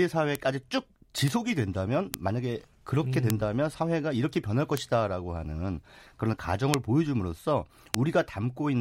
사회까지 쭉 지속이 된다면 만약에 그렇게 음. 된다면 사회가 이렇게 변할 것이다라고 하는 그런 가정을 보여줌으로써 우리가 담고